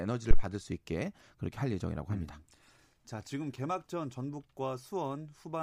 에너지를 받을 수 있게 그렇게 할 예정이라고 합니다. 음. 자, 지금 개막전 전북과 수원 후반